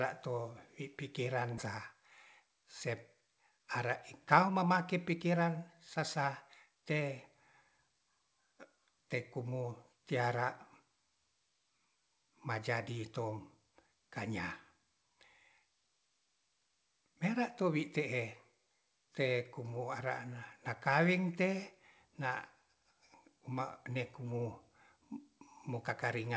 to pikiran sasa spe ara ikau mamake pikiran sasa te te kumu tiara majadi tom kanya mera towi te'e te kumu arana nakaweng te na mane kumu mokakaringan